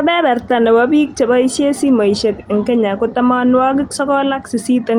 Kebeberta nebo biik cheboisie simoishek eng Kenya ko tamanwokik sokol ak sisit eng